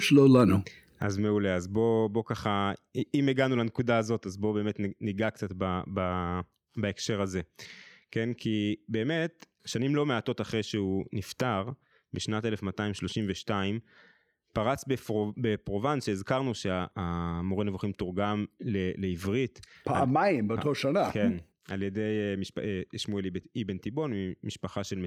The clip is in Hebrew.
שלו לנו. אז מעולה, אז בוא, בוא ככה, אם הגענו לנקודה הזאת, אז בוא באמת ניגע קצת ב, ב, בהקשר הזה. כן, כי באמת, שנים לא מעטות אחרי שהוא נפטר, בשנת 1232, פרץ בפרו, בפרובנס, שהזכרנו שהמורה נבוכים תורגם ל, לעברית. פעמיים על, באותו שנה. כן, על ידי אה, משפ... אה, שמואל אבן תיבון, משפחה של